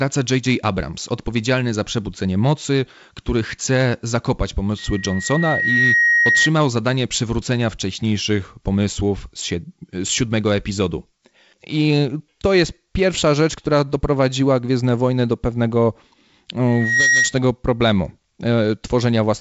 wraca J.J. Abrams, odpowiedzialny za przebudzenie mocy, który chce zakopać pomysły Johnsona i otrzymał zadanie przywrócenia wcześniejszych pomysłów z, si z siódmego epizodu. I to jest pierwsza rzecz, która doprowadziła Gwiezdne Wojny do pewnego e, wewnętrznego problemu e, tworzenia własnego